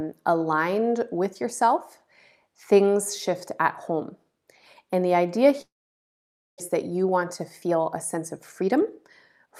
aligned with yourself, things shift at home. And the idea is that you want to feel a sense of freedom